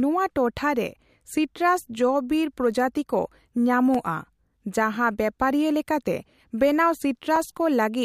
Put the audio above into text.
ᱱᱚᱣᱟ ᱴᱚᱴᱷᱟᱨᱮ ᱥᱤᱴᱨᱟᱥ ᱡᱚ ᱵᱤᱨ ᱯᱨᱚᱡᱟᱛᱤ ᱠᱚ ᱧᱟᱢᱚᱜᱼᱟ ᱡᱟᱦᱟᱸ ᱵᱮᱯᱟᱨᱤᱭᱟᱹ ᱞᱮᱠᱟᱛᱮ ᱵᱮᱱᱟᱣ ᱥᱤᱴᱨᱟᱥ ᱠᱚ ᱞᱟᱹᱜᱤᱫ